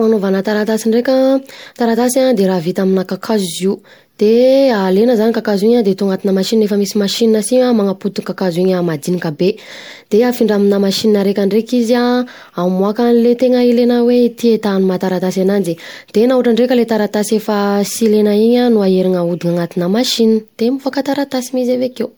fagnanaovna taratasy ndreka, taratasy de raha vita aminà kakazo izy io, de alaina zany kakazo iny de atao anatina machine de efa misy machine si an manapotika kakazo iny majinika be de afindra amilna machine reka ndreka izy an hamoaka anle tegna ilaina hoe ity etat maha taratasy ananjy de na ohatra ndreka le taratasy efa sy ilaina iny an no aherina ahodina anatina machine, de mivoaka taratasy mi izy avekeo.